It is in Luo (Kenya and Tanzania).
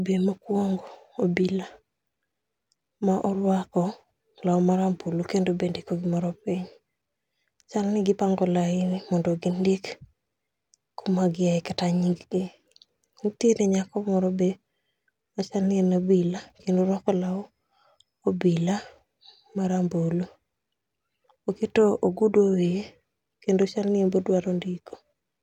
be mokwongo obila mo orwako long marambulu kendo be ndiko gimoro piny. Chal ni gipango laini mondo gindik kuma giaye kata nyinggi. Nitiere nyako moro be ,machal ni en obila kendo orwako law obila marambulu, oketo ogudu e,kendo chal ni en be odwaro ndiko.